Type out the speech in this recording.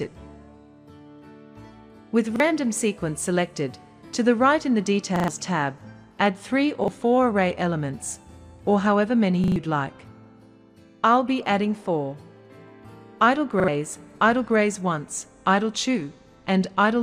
it. With Random Sequence selected, to the right in the Details tab, add three or four array elements, or however many you'd like. I'll be adding four. Idle graze, idle graze once, idle chew, and idle